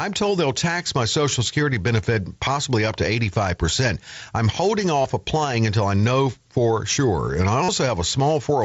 I'm told they'll tax my Social Security benefit possibly up to 85%. I'm holding off applying until I know for sure. And I also have a small